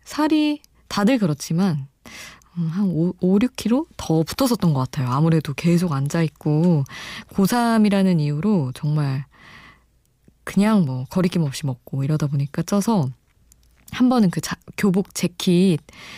살이 다들 그렇지만 음, 한 5, 6kg 더 붙었었던 것 같아요. 아무래도 계속 앉아있고, 고3이라는 이유로 정말 그냥 뭐 거리낌 없이 먹고 이러다 보니까 쪄서 한 번은 그 자, 교복 재킷